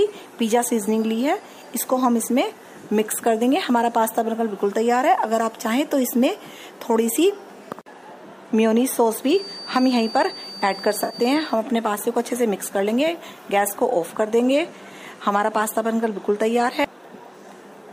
pizza seasoning ली है इसको हम इसमें मिक्स कर देंगे हमारा पास्ता बनकर बिल्कुल तैयार है अगर आप चाहें तो इसमें थोड़ी सी म्योनी सॉस भी हम यहीं पर ऐड कर सकते हैं हम अपने पास्ते को अच्छे से मिक्स कर लेंगे गैस को ऑफ़ कर देंगे हमारा पास्ता बनकर बिल्कुल तैयार है